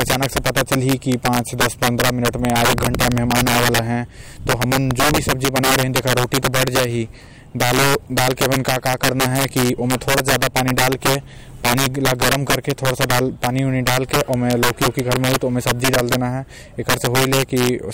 आए वाला हे। त तय रोटी त बांट सकत हस लेकिन सब्जी बर तय दाल म लौकी